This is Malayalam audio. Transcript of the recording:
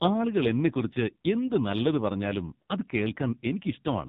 ആളുകൾ എന്നെക്കുറിച്ച് എന്ത് നല്ലത് പറഞ്ഞാലും അത് കേൾക്കാൻ എനിക്ക് ഇഷ്ടമാണ്.